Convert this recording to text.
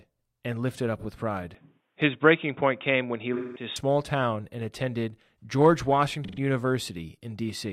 and lifted up with pride. His breaking point came when he his small town and attended George Washington University in D.C.